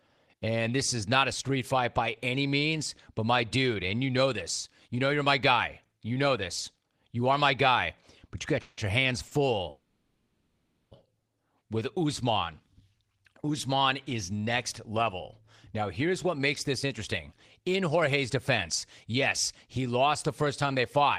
And this is not a street fight by any means, but my dude, and you know this. You know you're my guy. You know this. You are my guy, but you got your hands full with Usman. Usman is next level. Now, here's what makes this interesting. In Jorge's defense, yes, he lost the first time they fought,